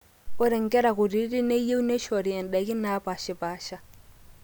ore inkera kutitik neyie neishori ndaiki naapaashipaasha